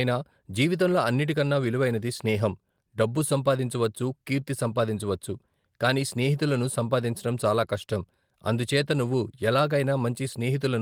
నాయనా జీవితంలో అన్నింటికన్నా విలువైనది స్నేహం. డబ్బు సంపాదించవచ్చు, కీర్తి సంపాదించవచ్చు, కాని స్నేహితులను సంపాదించటం చాలా కష్టం అందుచేత నువ్వు ఎలాగైనా మంచి స్నేహితులను